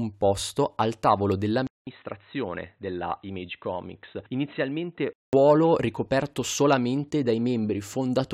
un posto al tavolo dell'amministrazione della Image Comics, inizialmente ruolo ricoperto solamente dai membri fondatori